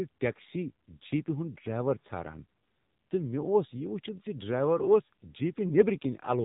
taxi جیپِہ ہند driver ژھاران تہٕ مےٚ اوٚس یِہ ؤچھتھ زِ ڈرایور اوس جیپِہ نیبرۍ کِنۍ